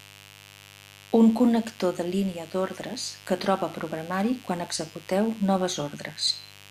Un connector de línia d'ordres que troba programari quan executeu noves ordres.